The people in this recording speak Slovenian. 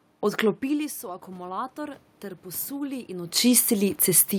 Odklopili so akumulator ter posuli in očistili cestišče.